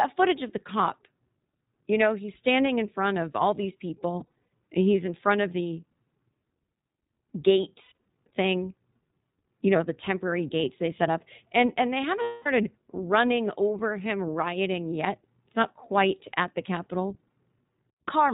that footage of the cop, you know, he's standing in front of all these people. He's in front of the gate thing you know the temporary gates they set up and and they haven't started running over him rioting yet it's not quite at the capitol